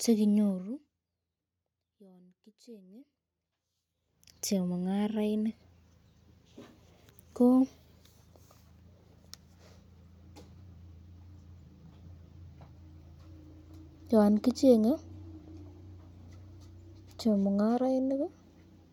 chekinyoru yon kichenge chemungarainik, ko yon kichenge chemungarainik